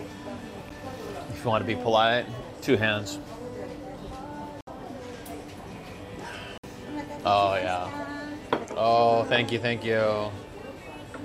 If you want to be polite, two hands. Oh, yeah. Oh, thank you, thank you.